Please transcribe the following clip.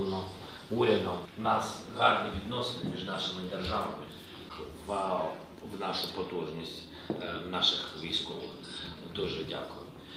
урядом. У нас гарні відносини між нашими державами в нашу потужність е, наших військових. Дуже дякую.